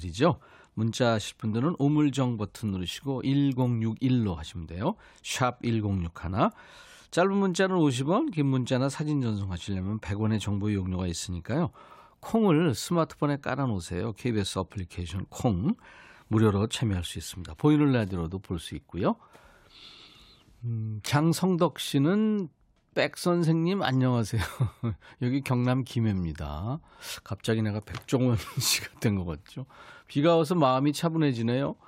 문자 하실 분들은 오물정 버튼 누르시고 1061로 하시면 돼요. 샵 1061. 짧은 문자는 50원, 긴 문자나 사진 전송하시려면 100원의 정보 이용료가 있으니까요. 콩을 스마트폰에 깔아 놓으세요. KBS 어플리케이션 콩. 무료로 참여할 수 있습니다. 보이는 라디오로도 볼 수 있고요. 음, 장성덕 씨는 백 선생님 안녕하세요. 여기 경남 김해입니다. 갑자기 내가 백종원 씨가 된 것 같죠? 비가 와서 마음이 차분해지네요.